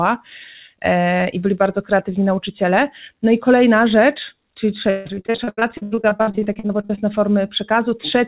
e, i byli byli bardzo kreatywni nauczyciele. No i kolejna rzecz, czyli trzecia, czyli pierwsza relacja, druga bardziej takie nowoczesne formy przekazu, trzecie